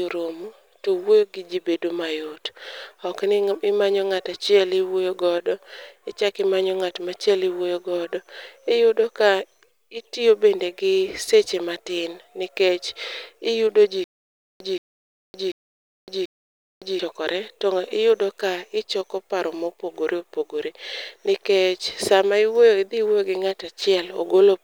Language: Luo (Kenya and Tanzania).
oromo to wuoyo gi jii bedo mayot ok ni imanyo ng'ata chiel iwuoyo godo ichak imanyo ng'at machielo iwuoyo godo. Iyudo ka itiyo bende gi seche matin nikech iyudo jii ochokore to iyudo ka ng'a ichoko paro mopogore opogore nikech sama iwuoyo gi dhi wuoyo gi ng'ata chiel ogolo